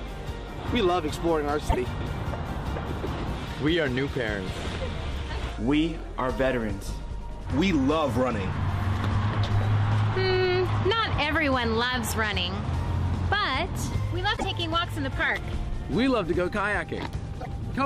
We love exploring our city. We are new parents. We are veterans. We love running. Hmm, not everyone loves running, but we love taking walks in the park. We love to go kayaking. Come